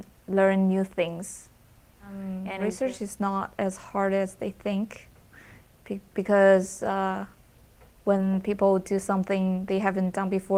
learn new things. Um, and research is not as hard as they think, be because uh, when people do something they haven't done before,